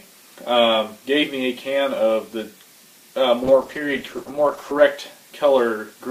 um, gave me a can of the uh, more period, more correct color